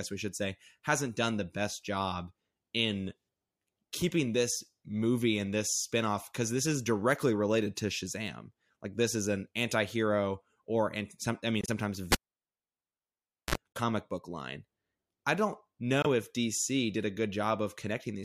guess we should say, hasn't done the best job in keeping this movie and this spinoff because this is directly related to Shazam. Like this is an anti-hero or and some, I mean sometimes villain comic book line. I don't know if DC did a good job of connecting these